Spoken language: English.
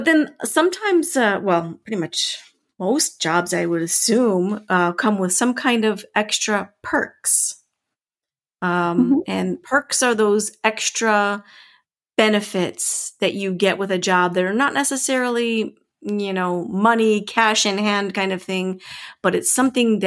then sometimes, uh, well, pretty much most jobs, I would assume, uh, come with some kind of extra perks. Um, mm-hmm. And perks are those extra benefits that you get with a job that are not necessarily, you know, money, cash in hand kind of thing, but it's something